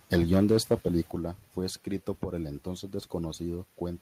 El guion de esta película fue escrito por el entonces desconocido Quentin